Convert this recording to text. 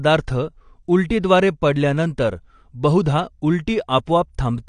पदार्थ उलटीद्वारे पडल्यानंतर बहुधा उलटी आपोआप थांबते.